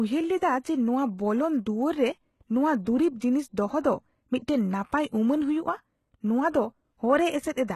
ᱩᱭᱦᱟᱹᱨ ᱞᱮᱫᱟ ᱡᱮ ᱱᱚᱶᱟ ᱵᱚᱞᱚᱱ ᱫᱩᱣᱟᱹᱨ ᱨᱮ ᱱᱚᱶᱟ ᱫᱩᱨᱤᱵ ᱡᱤᱱᱤᱥ ᱫᱚᱦᱚ ᱫᱚ ᱢᱤᱫᱴᱟᱝ ᱱᱟᱯᱟᱭ ᱩᱢᱟᱹᱱ ᱦᱩᱭᱩᱜᱼᱟ ? ᱱᱚᱣᱟᱫᱚ ᱦᱚᱨᱮ ᱮᱥᱮᱫ ᱮᱫᱟ